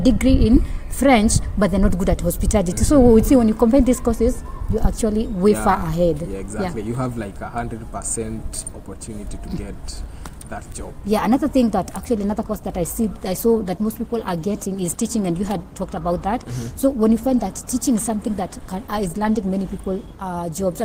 degree in French, but they're not good at hospitality. So we see when you combine these courses, you actually way yeah. far ahead. Yeah, exactly. Yeah. You have like a hundred percent opportunity to get that job. Yeah, another thing that actually another course that I see I saw that most people are getting is teaching, and you had talked about that. Mm -hmm. So when you find that teaching is something that can, uh, is landing many people uh, jobs.